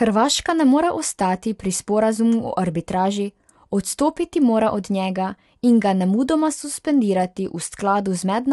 Hrvaška ne more ostati pri sporazumu o arbitraži, odstopiti mora od njega in ga nemudoma suspendirati v skladu z